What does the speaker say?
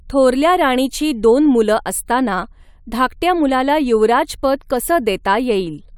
थोरल्या राणीची दोन मुलं असताना धाकट्या मुलाला युवराजपद कसं देता येईल